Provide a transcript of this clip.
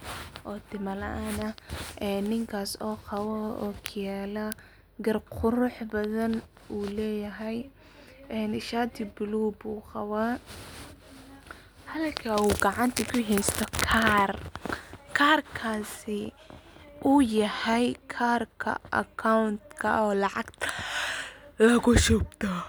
oo tima laan aah ee Ninkas oo Qaboh okiyala Gaar quruxbathan yuleeyahay, ee shaati blue bu Qabah wa Halka kacanta kuhaysatha wa Gaar gaarkasi oo yahay gaarka account ee lacag lagushubtoh,